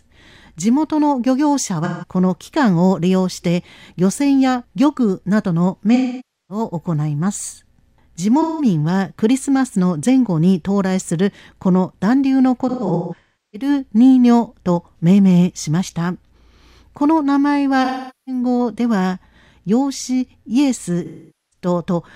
地元の漁業者この期間を利用して漁船や漁具などのメ行います地元民はクリスマスの前後に到来するこの暖流のことをエルニーニョと命名しましたこの名前は語では養子イエス・トと